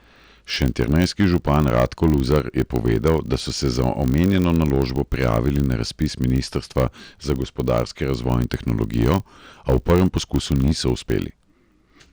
Šentjernejski župan Radko Luzar je povedal, da so se za omenjeno naložbo prijavili na razpis ministrstva za gospodarski razvoj in tehnologijo, a v prvem poskusu niso uspeli.